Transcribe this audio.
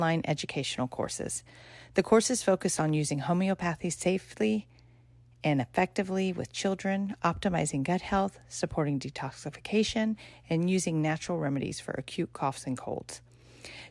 online educational courses. The courses focus on using homeopathy safely and effectively with children, optimizing gut health, supporting detoxification, and using natural remedies for acute coughs and colds.